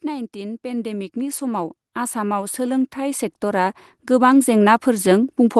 nineteen पेन्डेमिकनि समाव आसामाव सोलोंथाइ सेक्तरा गोबां जेंनाफोरजों बुंफबनानै